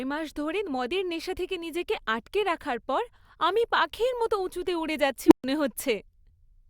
মাস ধরে মদের নেশা থেকে নিজেকে আটকে রাখার পর, আমি পাখির মতো উঁচুতে উড়ে যাচ্ছি মনে হচ্ছে।